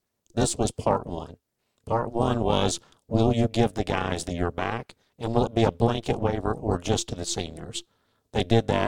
this was part one. Part one was will you give the guys the year back, and will it be a blanket waiver or just to the seniors? They did that